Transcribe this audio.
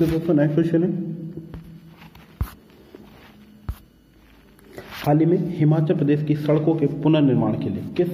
दोस्तों next question है हाल ही में हिमाचल प्रदेश की सड़कों के पुनर्निर्माण के लिए किस